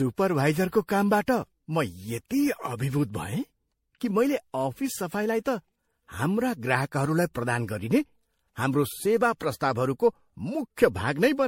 सुपरभाइजरको कामबाट म यति अभिभूत भएँ कि मैले अफिस सफाइलाई त हाम्रा ग्राहकहरूलाई प्रदान गरिने हाम्रो सेवा प्रस्तावहरूको मुख्य भाग नै